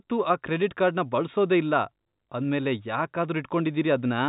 ಆ ಕ್ರೆಡಿಟ್ ಕಾರ್ಡ್ನ ಬಳ್ಸೋದೇ ಇಲ್ಲ ಅಂದ್ಮೇಲೆ ಯಾಕಾದ್ರೂ ಇಟ್ಕೊಂಡಿದೀರಿ ಅದ್ನ?